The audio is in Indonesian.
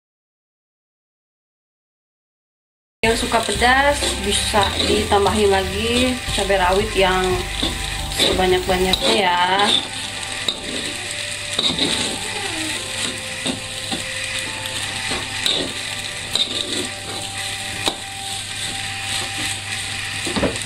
yang suka pedas bisa ditambahin lagi cabai rawit yang sebanyak-banyaknya ya